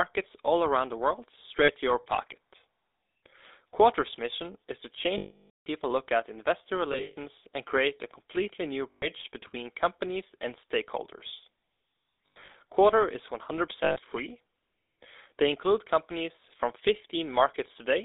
markets all around the world straight to your pocket. Quartr's mission is to change people look at investor relations and create a completely new bridge between companies and stakeholders. Quartr is 100% free. They include companies from 15 markets today